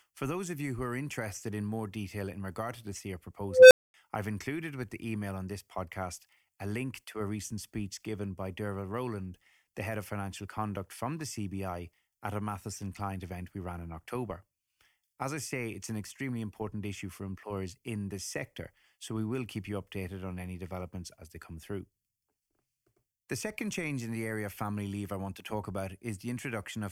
For those of you who are interested in more detail in regard to the SEAR proposals, I've included with the email on this podcast a link to a recent speech given by Derville Rowland, the head of financial conduct from the CBI, at a Matheson client event we ran in October. As I say, it's an extremely important issue for employers in this sector, so we will keep you updated on any developments as they come through. The second change in the area of family leave I want to talk about is the introduction of